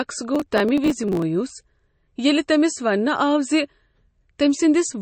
شخص گوٚو تمہ وز مویوٗس ییٚلہ تٔمس ونٛنہٕ آو ز تٔمۍ سٕنٛدس